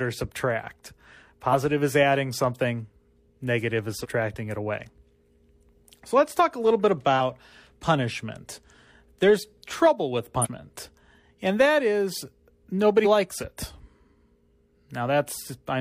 or subtract. Positive is adding something, negative is subtracting it away. So let's talk a little bit about punishment. There's trouble with punishment, and that is nobody likes it. Now, that's, I